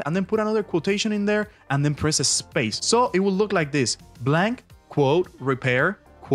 and then put another quotation in there, and then press a space. So it will look like this, blank, quote, repair,